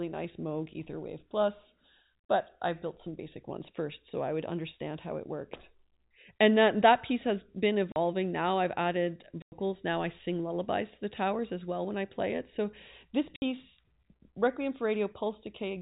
nice Moog Etherwave Plus, but I've built some basic ones first so I would understand how it worked. And that, that piece has been evolving now. I've added vocals. Now I sing lullabies to the towers as well when I play it. So this piece, Requiem for Radio Pulse Decay,